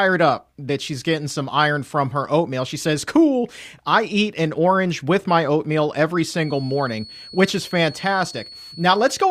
up that she's getting some iron from her oatmeal. She says, Cool, I eat an orange with my oatmeal every single morning, which is fantastic. Now, let's go